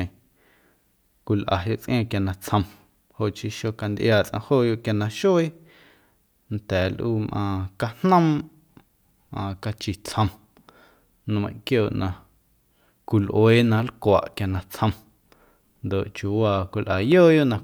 cwilꞌa jeꞌ tsꞌiaaⁿ quia natsjom joꞌ chii xocantꞌiaaꞌ tsꞌaⁿ jooyoꞌ quia naxuee nnda̱a̱ lꞌuu mꞌaaⁿ cajnoomꞌ, mꞌaaⁿ cachi tsjom nmeiⁿꞌ quiooꞌ na cwilꞌuee na nlcwaꞌ quia natsjom ndoꞌ chiuuwaa wilꞌayooyoꞌ na